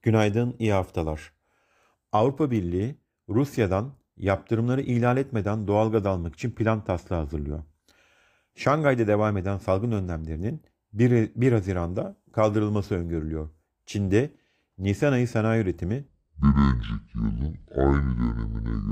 Günaydın, iyi haftalar. Avrupa Birliği, Rusya'dan yaptırımları ihlal etmeden doğalgaz almak için plan taslağı hazırlıyor. Şangay'da devam eden salgın önlemlerinin 1, 1 Haziran'da kaldırılması öngörülüyor. Çin'de Nisan ayı sanayi üretimi bir önceki yılın aynı dönemine